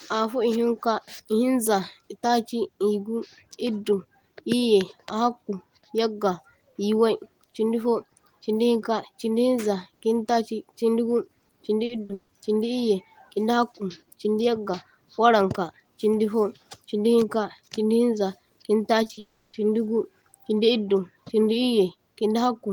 A fo, ihinka, ihinza, itachi, igu, iddu, iyye, ahakku, yagga, iwai, chindi fo, chindi hinka, chindi hinza, chindi tachi, chindi gu, chindi iddu, chindi iyye, chindi hakku, chindi yagga, warraŋka, chindi fo, chindi hinka, chindi hinza, chindi tachi, chindi gu, chindi iddu, chindi iyye, chindi hakku,